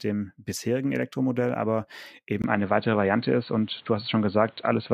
dem bisherigen Elektromodell, aber eben eine weitere Variante ist. Und du hast es schon gesagt, alles,